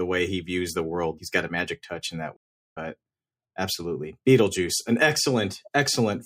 the way he views the world. He's got a magic touch in that but absolutely Beetlejuice, an excellent, excellent